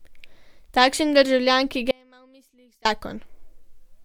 Takšen državljan, ki zakon.